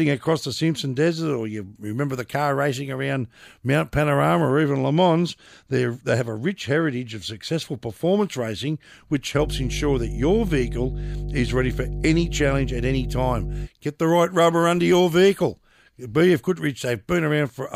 across the Simpson Desert or you remember the car racing around Mount Panorama or even Le Mans, they have a rich heritage of successful performance racing, which helps ensure that your vehicle is ready for any challenge at any time. Get the right rubber under your vehicle. BF Goodrich, they've been around for a